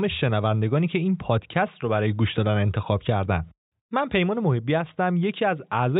شنوندگانی که این پادکست رو برای گوش دادن انتخاب کردن. من پیمان محبی هستم یکی از اعضای